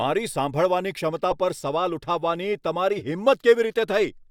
મારી સાંભળવાની ક્ષમતા પર સવાલ ઉઠાવવાની તમારી હિંમત કેવી રીતે થઈ?